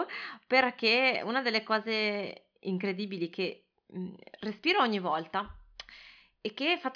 perché una delle cose incredibili che mh, mm, respiro ogni volta e che faccio